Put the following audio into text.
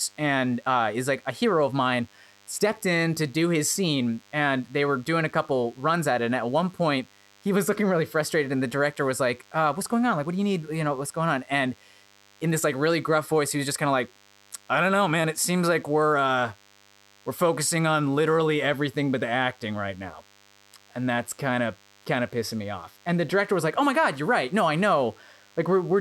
and uh, is like a hero of mine stepped in to do his scene, and they were doing a couple runs at it. And at one point, he was looking really frustrated, and the director was like, uh, "What's going on? Like, what do you need? You know, what's going on?" And in this like really gruff voice, he was just kind of like, I don't know, man. It seems like we're uh, we're focusing on literally everything but the acting right now, and that's kind of kind of pissing me off. And the director was like, "Oh my god, you're right. No, I know. Like we're we're